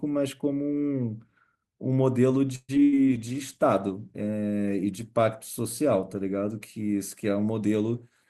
mas como um, um modelo de, de Estado, é, e de pacto social, tá ligado? Que, isso que é um modelo